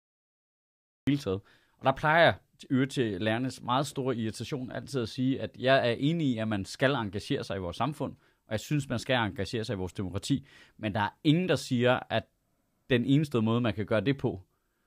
hele taget. Og der plejer jeg øre til lærernes meget store irritation altid at sige, at jeg er enig i, at man skal engagere sig i vores samfund, og jeg synes, man skal engagere sig i vores demokrati. Men der er ingen, der siger, at den eneste måde, man kan gøre det på,